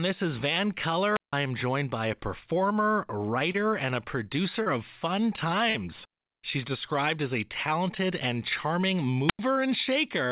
This is Van Color, I am joined by a performer, a writer, and a producer of fun times. She's described as a talented and charming mover and shaker